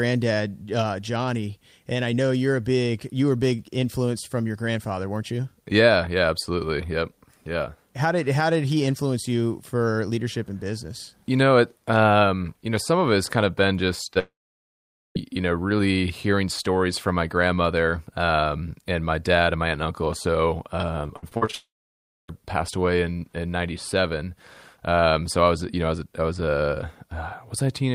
granddad, uh, Johnny, and I know you're a big you were big influenced from your grandfather, weren't you? Yeah, yeah, absolutely. Yep. Yeah. How did how did he influence you for leadership in business? You know, it um, you know, some of it has kind of been just you know, really hearing stories from my grandmother um, and my dad and my aunt and uncle. So, um, unfortunately, passed away in, in 97. Um, so I was, you know, I was, a, I was a, uh, was I a